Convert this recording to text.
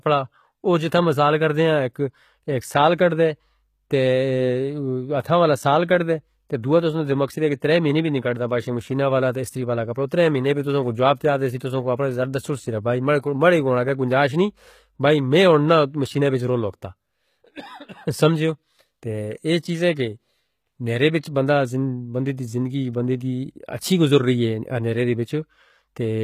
کپڑا وہ جتھا مظال کردے ہیں ایک سال کردے تے اتھا والا سال کردے تے دوںہا تساں دے مقصد ہے کہ تریہ مہینے بھی نہیں کردا واشنگ مشینہ والا تے استری والا کپڑا تریہ مہینے بھی تساں کو جواب تے آدے سی تساں کو اپنے زر دستور سی رہا بھائی مرے گونہ گہ گزرش نہیں بھائی میں اونا مشینہ بیچ رول لوکتا سمجھو تے اے چیز ہے کہ نیرے بیچ بندہ زندگی بندے دی اچھی گزر رہی ہے نیرے دے